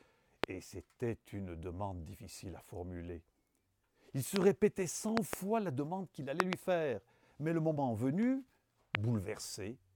et c'était une demande difficile à formuler. Il se répétait cent fois la demande qu'il allait lui faire, mais le moment venu, bouleversé,